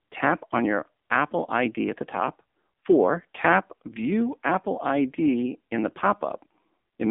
tap on your Apple ID at the top. Four, tap View Apple ID in the pop up. It